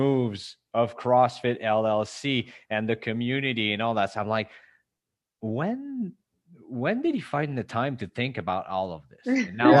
moves of CrossFit LLC and the community and all that. So I'm like, when when did he find the time to think about all of this? And now